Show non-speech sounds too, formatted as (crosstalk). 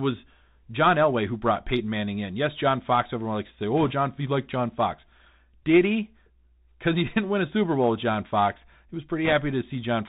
was John Elway who brought Peyton Manning in. Yes, John Fox. Everyone likes to say, "Oh, John, you like John Fox." Did he? because he (laughs) didn't win a Super Bowl with John Fox. He was pretty happy to see John